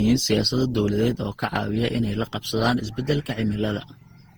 yihiin siyaasado dawladeed oo ka caawiya inay la qabsadaan isbeddelka cimilada.